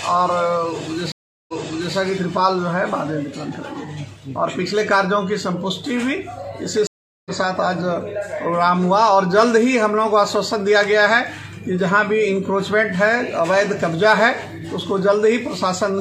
और जैसा कि त्रिपाल जो है बाद में वितरण करेंगे और पिछले कार्यों की संपुष्टि भी इसी साथ आज प्रोग्राम हुआ और जल्द ही हम लोगों को आश्वासन दिया गया है कि जहाँ भी इंक्रोचमेंट है अवैध कब्जा है उसको जल्द ही प्रशासन